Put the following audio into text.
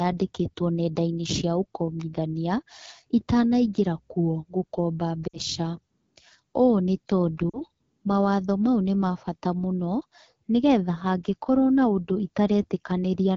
yandĩkĩtwo nendainĩ cia ũkombithania, itanaingĩra kuo gũkomba mbeca. Ũũ nĩtondũ, mawato mau nĩmabata mũno, nĩgetha hangĩkorwo na ũndũ itaretĩkanĩria